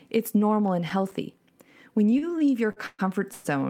it's normal and healthy. When you leave your comfort zone,